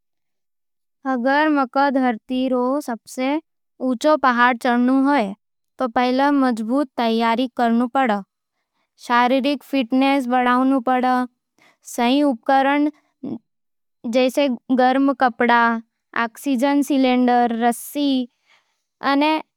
अगर मंय धरती रो सबसे ऊंचो पहाड़ चढ़नो हो, तो पहले मजबूत तैयारी करूं। शारीरिक फिटनेस बढ़ावूं, सही उपकरण जइसे गर्म कपड़ा, ऑक्सीजन सिलेंडर, रस्सी अने